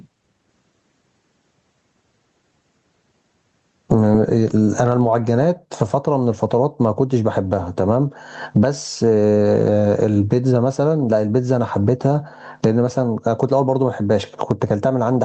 م- ال- انا المعجنات في فتره من الفترات ما كنتش بحبها تمام بس آه، البيتزا مثلا لا البيتزا انا حبيتها لان مثلا أنا كنت الاول برضو ما بحبهاش كنت اكلتها من عند